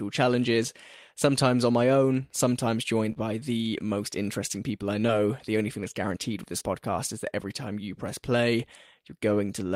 challenges, sometimes on my own, sometimes joined by the most interesting people I know. The only thing that's guaranteed with this podcast is that every time you press play, you're going to